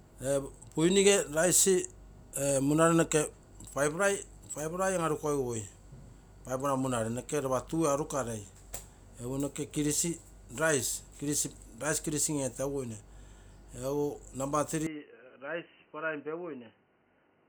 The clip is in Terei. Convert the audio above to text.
buinige rice munare noke five plai an arukogigui, noke lopa tuue noke kuruminkoipeguine muoi egu noke frying eteguine